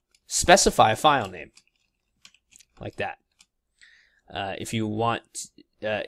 specify a file name like that. Uh, if you want, uh,